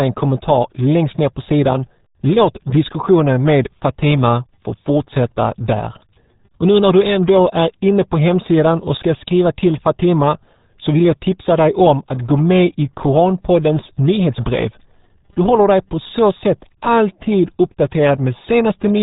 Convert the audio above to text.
en kommentar längst ner på sidan. Låt diskussionen med Fatima få fortsätta där. Och nu när du ändå är inne på hemsidan och ska skriva till Fatima så vill jag tipsa dig om att gå med i Koranpoddens nyhetsbrev. Du håller dig på så sätt alltid uppdaterad med senaste